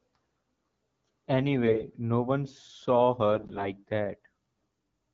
Anyway, no one saw her like that.